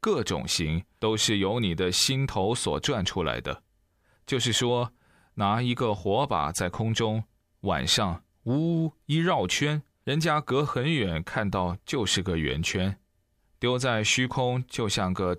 各种形都是由你的心头所转出来的。就是说，拿一个火把在空中，晚上呜一绕圈，人家隔很远看到就是个圆圈。丢在虚空，就像个